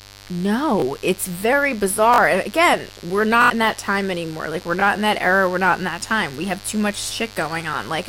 No, it's very bizarre. And again, we're not in that time anymore. Like we're not in that era. We're not in that time. We have too much shit going on. Like